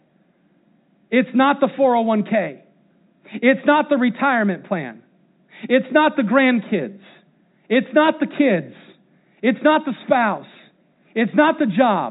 it's not the 401k, it's not the retirement plan, it's not the grandkids, it's not the kids, it's not the spouse, it's not the job,